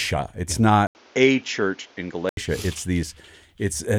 It's yeah. not a church in Galatia. It's these it's a,